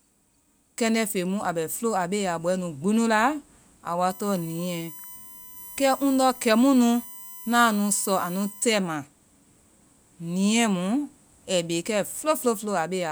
kɛndɛ feŋe mu a bɛ fula a beeya bɔɛ nu gbi la a wa tɔŋ niiɛ, kɛ ndɔ kemu nu ŋnaa nu sɔ anu tɛmaa, niiɛ mu ai bee kɛ fulo fulo fulo a beeya